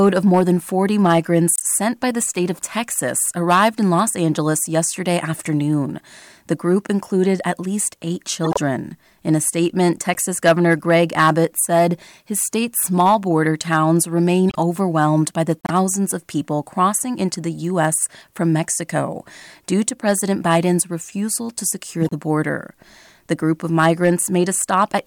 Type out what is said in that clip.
of more than 40 migrants sent by the state of Texas arrived in Los Angeles yesterday afternoon. The group included at least eight children. In a statement, Texas Governor Greg Abbott said his state's small border towns remain overwhelmed by the thousands of people crossing into the U.S. from Mexico due to President Biden's refusal to secure the border. The group of migrants made a stop at